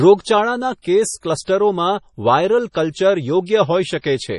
રોગચાળાના કેસ ક્લસ્ટરોમાં viral culture યોગ્ય હોઈ શકે છે.